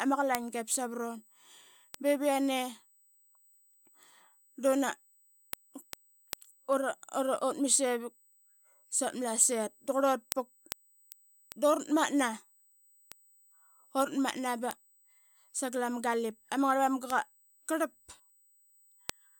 ma qalainga ip savrun. Bev i yane dura duna ura utmit savuk savat ma Malasaet puk. Da qurlut puk dura tmatna, ura tmatna sagal ama galip ama ngrl mamga qa rlap,